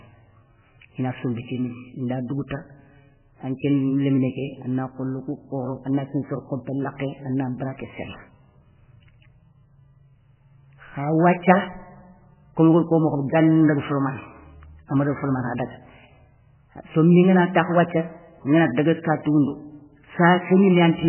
ina sombi ké mini, inda dougouta anké lémné ké ana kholo kou khoro ana kigna sor kompé lakhé ana bara ké séla. Kha wathia, komi ogar ko mokhobé, gani ndaga folamané, ama daga folamané adaga, sombi ngana takhou wathia anganati daga kati woundou, sakhé gniméyantini,